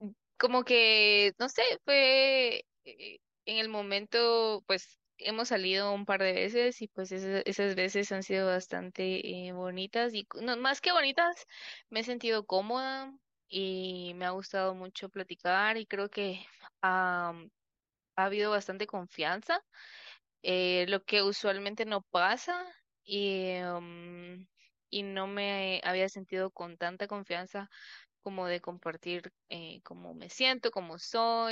como que, no sé, fue eh, en el momento, pues hemos salido un par de veces y pues esa- esas veces han sido bastante eh, bonitas y cu- no, más que bonitas, me he sentido cómoda y me ha gustado mucho platicar y creo que am, ha habido bastante confianza eh, lo que usualmente no pasa y, em, y no me había sentido con tanta confianza como de compartir eh, cómo me siento, cómo soy